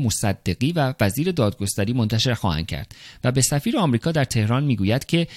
مصدقی و وزیر دادگستری منتشر خواهند کرد و به سفیر آمریکا در تهران می‌گوید که